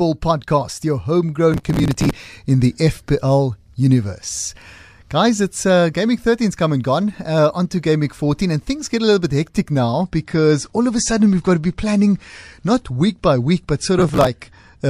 Podcast, your homegrown community in the FPL universe. Guys, it's uh, Game 13's come and gone. Uh, on to Game 14, and things get a little bit hectic now because all of a sudden we've got to be planning not week by week, but sort of like